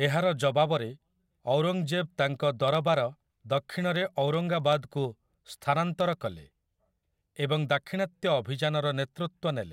ଏହାର ଜବାବରେ, ଔରଙ୍ଗଜେବ ତାଙ୍କ ଦରବାର ଦକ୍ଷିଣରେ ଔରଙ୍ଗାବାଦକୁ ସ୍ଥାନାନ୍ତର କଲେ ଏବଂ ଦାକ୍ଷିଣାତ୍ୟ ଅଭିଯାନର ନେତୃତ୍ୱ ନେଲେ ।